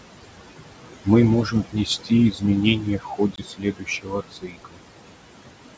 Мы можем внести изменение в ходе следующего цикла.